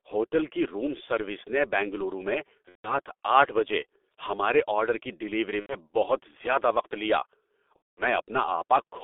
hotel کی room service نے بنگلورو میں رات آٹھ بجے ہمارے آرڈر کی ڈیلیوری بہت زیادہ وقت لیا، میں اپنا آپ کھو